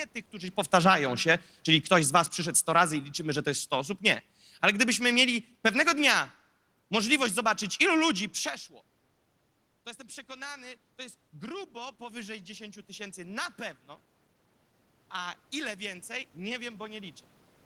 tych, którzy powtarzają się, czyli ktoś z was przyszedł 100 razy i liczymy, że to jest 100 osób, nie. Ale gdybyśmy mieli pewnego dnia możliwość zobaczyć, ilu ludzi przeszło, to jestem przekonany, to jest grubo powyżej 10 tysięcy na pewno, a ile więcej, nie wiem, bo nie liczę.